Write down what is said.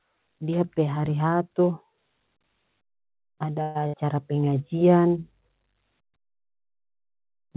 dia pe hari h tu ada acara pengajian